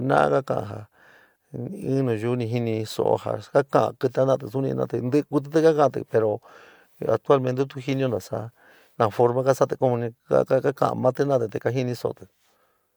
ñoó kaka ja, in mexiyo kajini soo ja kaka kitka jenoti. Sani ñiti kutiti kaketi pero oetuiamente ño jinio ntasa no forma kasati comunicar kakati matí jena´atí te ka jiniso´oti.